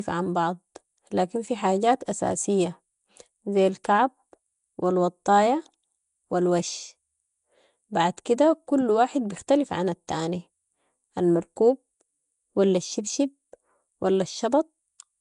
عن بعض، لكن في حاجات اساسيه، زي الكعب و الوطايه و الوش، بعد كده كل واحد بيختلف عن التاني، المركوب ولا الشبشب ولا الشبط